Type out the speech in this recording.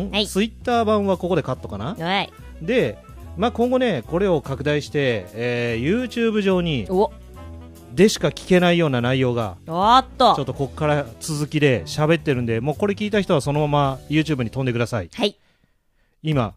」はい、ツイッター版はここでカットかな、はい、でまあ、今後ねこれを拡大して、えー、YouTube 上にでしか聞けないような内容がちょっとここから続きで喋ってるんでもうこれ聞いた人はそのまま YouTube に飛んでください、はい、今